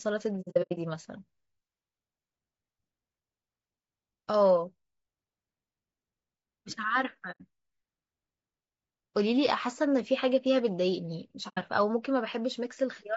سلطة الزبادي مثلا اه مش عارفة قوليلي حاسة ان في حاجة فيها بتضايقني مش عارفة او ممكن ما بحبش ميكس الخيار